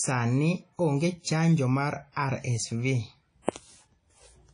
sani onge chanjo mar RSV